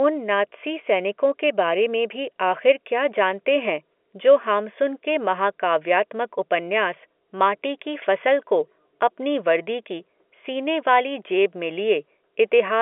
उन नात्सी सैनिकों के बारे में भी आख़िर क्या जानते हैं, जो हाम्सुन के महाकाव्यात्मक उपन्यास, माटी की फ़सल को, अपनी वर्दी की, सीने वाली जेब में लिए, इतिहास